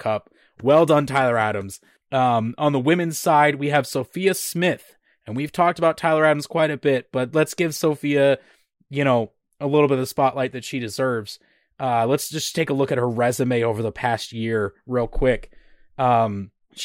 Cup. Well done, Tyler Adams. Um, on the women's side, we have Sophia Smith, and we've talked about Tyler Adams quite a bit, but let's give Sophia, you know, a little bit of the spotlight that she deserves. Uh, let's just take a look at her resume over the past year, real quick. Um, she